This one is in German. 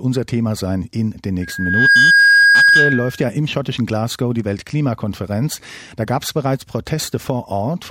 unser Thema sein in den nächsten Minuten. Aktuell läuft ja im schottischen Glasgow die Weltklimakonferenz. Da gab es bereits Proteste vor Ort